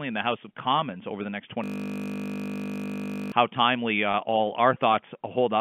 in the House of Commons over the next 24, how timely uh, all our thoughts hold